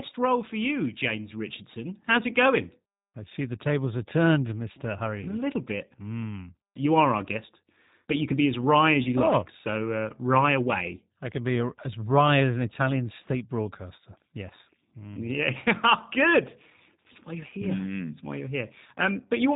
role for you, James Richardson. How's it going? I see the tables are turned, Mr. Hurrey. A little bit. Mm. You are our guest, but you can be as wry as you oh. like, so uh, wry away. I can be as wry as an Italian state broadcaster. Yes. Mm. Yeah, good. That's why you're here. Mm. That's why you're here. Um, but you